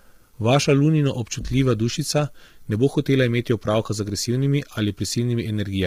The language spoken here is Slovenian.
Vaša lunino občutljiva dušica ne bo hotela imeti opravka z agresivnimi ali prisilnimi energijami.